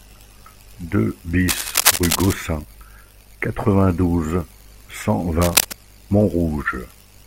deux BIS rue Gossin, quatre-vingt-douze, cent vingt, Montrouge